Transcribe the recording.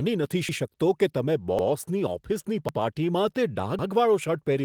નથી શકતો કે તમે બોસની ઓફિસની પાર્ટીમાં તે ડાઘવાળો શર્ટ પહેરી